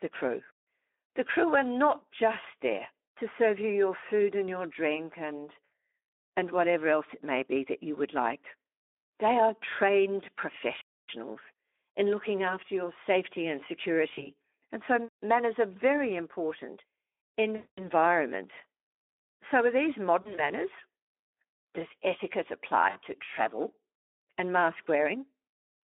the crew. The crew are not just there to serve you your food and your drink and, and whatever else it may be that you would like. They are trained professionals in looking after your safety and security and so manners are very important in environment. So are these modern manners? Does etiquette apply to travel and mask wearing